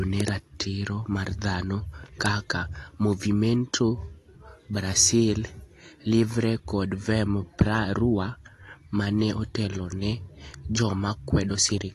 ne ratiro mag dhano kaka Movimento Brasil Livre kod Vem pra Rua, ma ne otelo ne joma kwedo sirkal